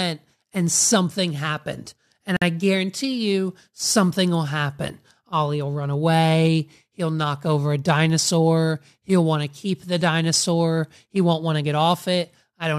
and something happened. And I guarantee you something will happen. Ollie will run away. He'll knock over a dinosaur. He'll want to keep the dinosaur. He won't want to get off it. I don't